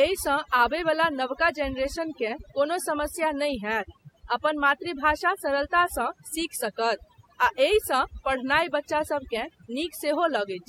एहिसँ आबय वला नवका जनरेशन केँ कोनो समस्या नहि हैत, अपन मातृभाषा सरलतासँ सीखि सकत आ एहिसँ पढ़नाय बच्चासबकेँ नीक सेहो लगैत